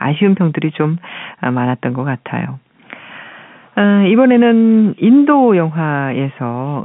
아쉬운 평들이 좀 많았던 것 같아요. 어, 이번에는 인도 영화에서